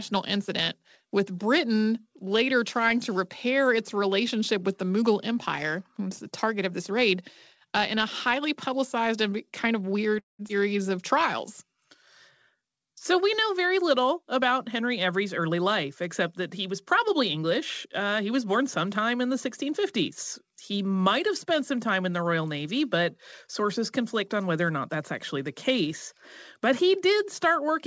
incident with Britain later trying to repair its relationship with the Mughal Empire, who's the target of this raid, uh, in a highly publicized and kind of weird series of trials. So we know very little about Henry Every's early life, except that he was probably English. Uh, he was born sometime in the 1650s. He might have spent some time in the Royal Navy, but sources conflict on whether or not that's actually the case. But he did start working